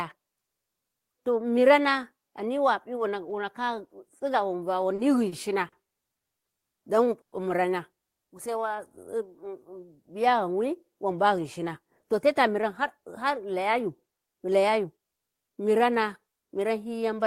to mirana ghani pi'wu wu ndaka tsiga wan va wani Ghinshina don wu pi mirana sai wa "umum" biya ghanwi wan ba Ghinshin. To te ta miran har ghi Layayin ghi Layayu mirana miran hyi yan